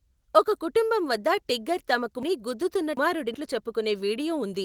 ఒక కుటుంబం వద్ద టిగ్గర్ తమ కుమారుడిని గుద్దుతున్నట్లు చెప్పుకునే వీడియో ఉంది.